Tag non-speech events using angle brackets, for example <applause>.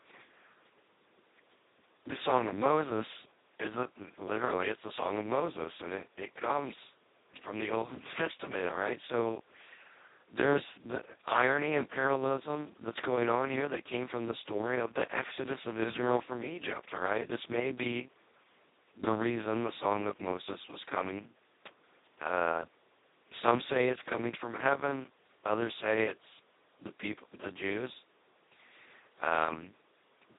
The song of Moses is a, literally it's the song of Moses, and it, it comes from the <laughs> Old Testament, all right? So there's the irony and parallelism that's going on here that came from the story of the exodus of Israel from Egypt. All right, this may be the reason the Song of Moses was coming. Uh, some say it's coming from heaven. Others say it's the people, the Jews. Um,